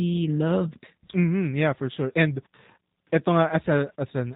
loved. Mm-hmm, yeah, for sure. And eto nga as, a, as an